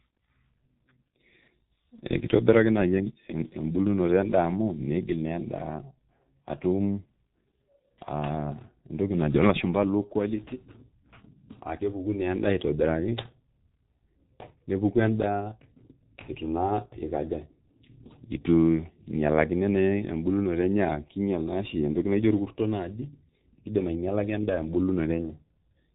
kitobiraki naaji ebulunoto edaa amu midim naaji atum entoki najo ilashumba low quality, nepuku edaa etu ingialakini ebulutoto enye amu kingial naa oshi entoki naji olkurto kidim aigialaki edaa ebulunoto enye